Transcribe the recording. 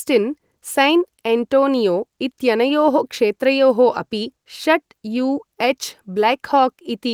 Austin, San Antonio इत्यनयोः क्षेत्रयोः अपि षट् यू एछ् ब्लैक्हाक् इति